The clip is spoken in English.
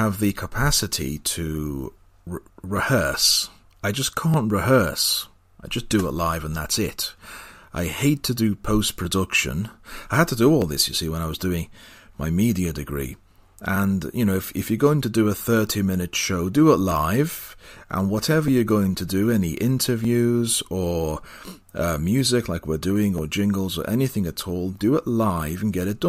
have the capacity to re- rehearse I just can't rehearse. I just do it live and that's it. I hate to do post production. I had to do all this, you see, when I was doing my media degree. And, you know, if, if you're going to do a 30 minute show, do it live. And whatever you're going to do, any interviews or uh, music like we're doing, or jingles or anything at all, do it live and get it